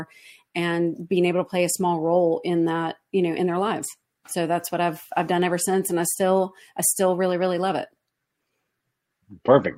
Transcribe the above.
and being able to play a small role in that, you know, in their lives. So that's what I've I've done ever since, and I still I still really really love it. Perfect.